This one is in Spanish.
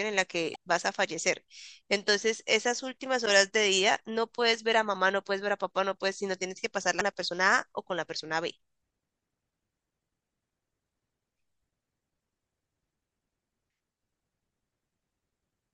en la que vas a fallecer. Entonces, esas últimas horas de día no puedes ver a mamá, no puedes ver a papá, no puedes, sino tienes que pasarlas la persona A o con la persona B.